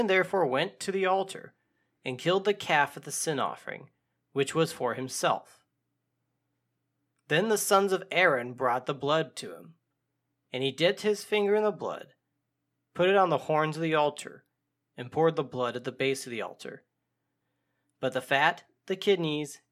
therefore went to the altar and killed the calf of the sin offering, which was for himself. Then the sons of Aaron brought the blood to him, and he dipped his finger in the blood, put it on the horns of the altar, and poured the blood at the base of the altar. But the fat, the kidneys,